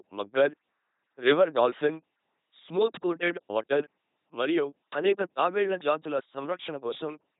mugger, river dolphin, smooth coated otter మరియు అనేక తాబేళ్ల జాతుల సంరక్షణ కోసం